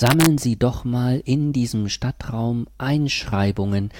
Sammeln Sie doch mal in diesem Stadtraum Einschreibungen,